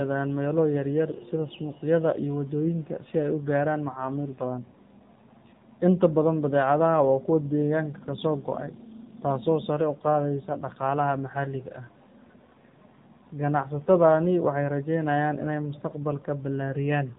meelo yar yar sida suuqyada iyo waddooyinka si ay u gaaraan macaamiil badan. Inta badan badeecadaha waa kuwo deegaanka kasoo go’ay, taas oo sare u qaadaysa dhaqaalaha maxalliga ah. Ganacsatadani waxay rajeynayaan inay mustaqbalka ballaariyaan